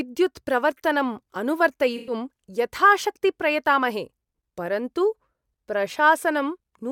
विद्युत्प्रवर्तनं अनुवर्तयितुं यथाशक्ति प्रयतामहे, परन्तु प्रशासनं